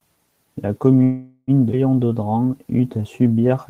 La commune de Cléon-d'Andran eut à subir